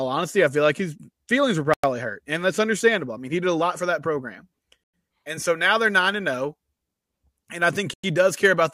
all honesty, I feel like his feelings were probably hurt. And that's understandable. I mean, he did a lot for that program. And so now they're 9 0. And I think he does care about